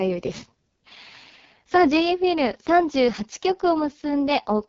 痒いです。さあ JFN38 曲を結んでお送